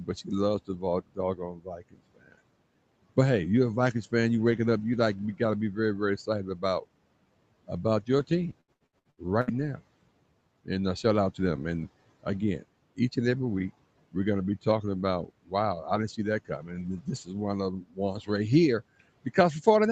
but she loves the dog, on Vikings, man. But hey, you're a Vikings fan. You waking up. You like got to be very very excited about about your team right now. And uh, shout out to them. And again, each and every week we're going to be talking about. Wow, I didn't see that coming. And this is one of the ones right here because the